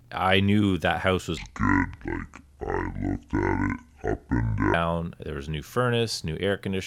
I knew that house was good. Like I looked at it up and down. There was new furnace, new air conditioner,